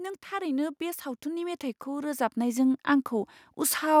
नों थारैनो बे सावथुननि मेथाइखौ रोजाबनायजों आंखौ उसाव